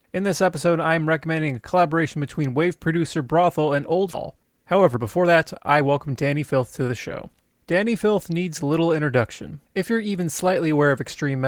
In this episode, I am recommending a collaboration between wave producer Brothel and old Fall. However, before that, I welcome Dani Filth to the show. Dani Filth needs little introduction. If you're even slightly aware of extreme